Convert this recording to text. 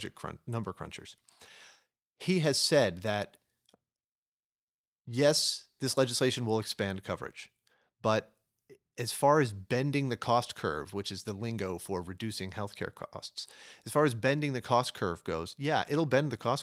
number crunchers, he has said that yes, this legislation will expand coverage, but as far as bending the cost curve, which is the lingo for reducing healthcare costs, as far as bending the cost curve goes, yeah, it'll bend the cost